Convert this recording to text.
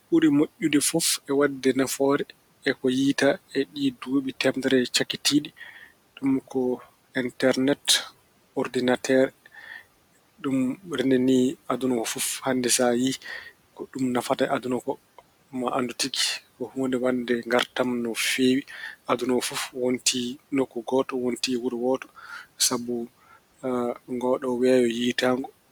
ɓuri moƴƴude fof e waɗde nafoore e ko yiytaa e ɗi duuɓi teemedere cakkitiiɗi ɗum ko Enternet, Ordinateer. Ɗum renndinii aduna oo fof. Hannde sa yiyi ko ɗum nafata aduna ko maa anndu tigi ko huunde waɗde ngaartam no feewi. Aduna oo fof wonti nokku gooto, wonti wuro wooto sabu ngooɗoo weeyo yiytaango,